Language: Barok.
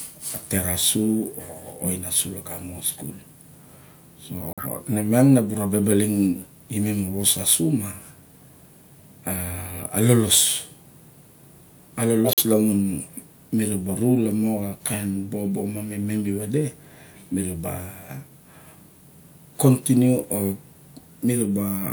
xa tet asu o ain asu laga me xa skul. Mon. iang na ba raba balin imem a vos asu ma lolos, lamun mi ra ba ru lamo xa kain bobo ma mi vade miraba continue o miraba.